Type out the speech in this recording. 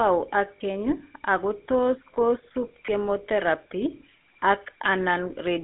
ak keeny' ak kotos' kosubi chemotherapy ak/anan